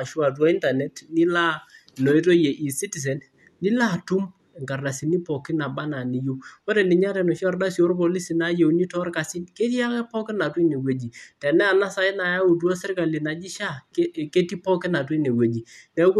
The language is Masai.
asho atwa internet nilo ina oitoi e eCitizen nilaatum nkardasini pookin naaba enaa eniyieu. Ore ninye enaa enoshi ardasi oo sikarini nayieuni toorkasin, ketii ake pookin atwa inewueji. Tenaa ena saai nayautwa serikali naji SHA ketii pookin atwa inewueji. Neeku